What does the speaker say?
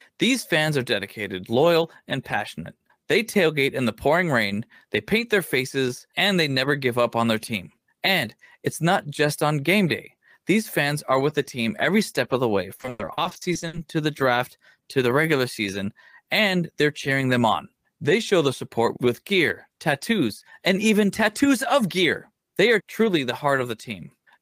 These fans are dedicated, loyal, and passionate. They tailgate in the pouring rain, they paint their faces, and they never give up on their team. And it's not just on game day. These fans are with the team every step of the way, from their offseason to the draft to the regular season, and they're cheering them on. They show their support with gear, tattoos, and even tattoos of gear. They are truly the heart of the team.